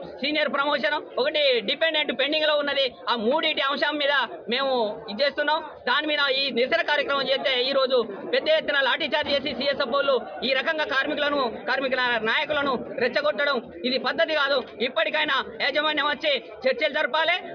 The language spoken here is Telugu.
సీనియర్ ప్రమోషన్ ఒకటి డిపెండెంట్ పెండింగ్లో ఉన్నది ఆ మూడింటి అంశం మీద మేము ఇది చేస్తున్నాం దాని మీద ఈ నిరసన కార్యక్రమం చేస్తే ఈరోజు పెద్ద ఎత్తున లాఠీచార్జ్ చేసి సీఎస్ఎఫ్ ఈ రకంగా కార్మికులను కార్మికుల నాయకులను రెచ్చగొట్టడం ఇది పద్ధతి కాదు ఇప్పటికైనా యాజమాన్యం వచ్చి చర్చలు జరపాలి